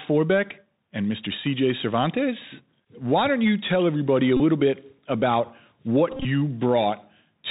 Forbeck and Mr. CJ Cervantes. Why don't you tell everybody a little bit about what you brought